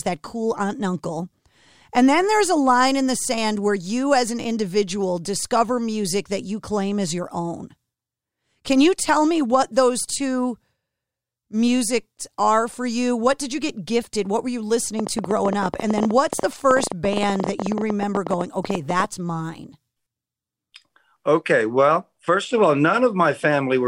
that cool aunt and uncle. And then there's a line in the sand where you, as an individual, discover music that you claim is your own. Can you tell me what those two music are for you? What did you get gifted? What were you listening to growing up? And then what's the first band that you remember going, okay, that's mine? Okay, well, first of all, none of my family were